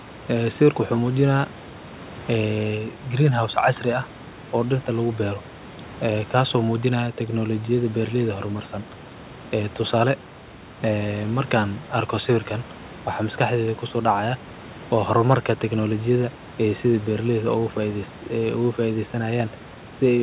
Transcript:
Eee Sawirku wuxuu muujinayaa, ee, green house casri ah oo dhirta lagu beero. Eh, kaasoo muujinaya tagnolijiyadu beerliyada horumarsan. Eh, tusaale, eh, markaan arkoo siirkan wax hamska xigta kusoo dhacaya oo hormarka tagnolijiyada, ee, sida beerliyada u fududeysan, ee, u fududeysanayaan si ay